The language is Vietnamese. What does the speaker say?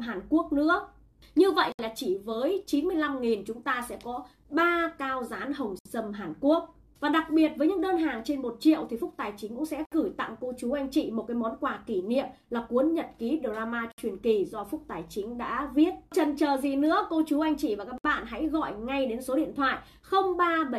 Hàn Quốc nữa. Như vậy là chỉ với 95 000 chúng ta sẽ có ba cao dán hồng sâm Hàn Quốc. Và đặc biệt với những đơn hàng trên 1 triệu thì Phúc Tài Chính cũng sẽ gửi tặng cô chú anh chị một cái món quà kỷ niệm là cuốn nhật ký drama truyền kỳ do Phúc Tài Chính đã viết. Chần chờ gì nữa, cô chú anh chị và các bạn hãy gọi ngay đến số điện thoại